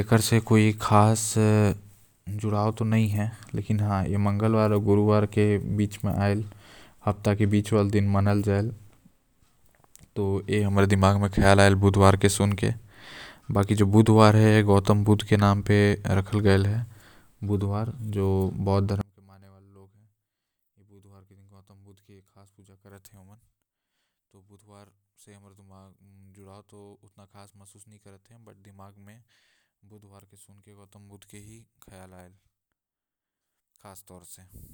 ओ बुद्ध के दिन हे एकदम सादा आऊ हफ्ता एक सात्विक दिन भी माना जाते और ए दिन स्कूल म सफेद कपड़ा